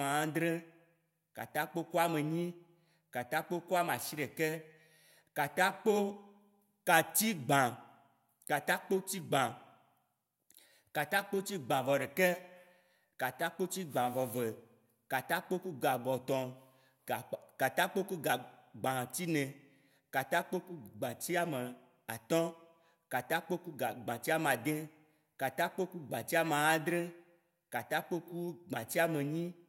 ameadre, katakpo ku amenyi, katakpo ku ameasiɖeke, Katakpo katigbã, katakpo ti gbã, katakpo ti gbã vɔɖeke, katakpo ti gbã vɔeve, katakpo ku ga gbotɔn, katakpo ku ga- gbã tine, katakpo ku gbã ti ametɔ, katakpo ku gbã ti amade, katakpo ku gbã ti amadre, katakpo ku gbã ti amenyi.